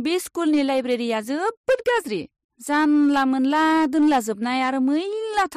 बे स्कुलनि लाइब्रेरिया जोबोद गाज्रि, जानला मोनला दोनलाजोबनाय आरो मैलाथार!